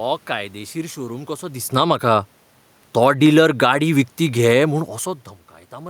कायदेशीर शोरूम कसो दिसना म्हाका. तो डिलर गाडी विकती घे म्हूण असो धमकायता